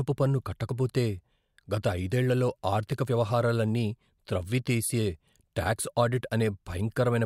పన్ను కట్టకపోతే, గత ఐదేళ్లలో ఆర్థిక వ్యవహారాలన్నీ త్రవ్వి తీసే టాక్స్ ఆడిట్ అనే భయంకరమైన